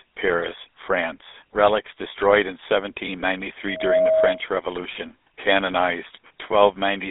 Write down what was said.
Paris, France. Relics destroyed in 1793 during the French Revolution canonized 1297